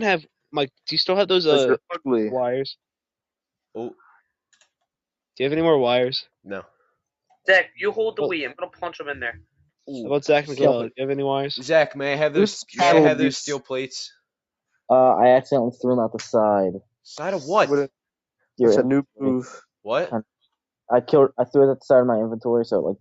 have Mike? Do you still have those uh ugly. wires? Oh. Do you have any more wires? No. Zach, you hold the well, Wii. I'm gonna punch him in there. Ooh. about Zach McCullough? Do you have any wires? Zach, may I have those? This I have these... those steel plates? Uh, I accidentally threw him out the side. Side of what? what You're it's a new move. What? I killed. I threw it at the side of my inventory, so it like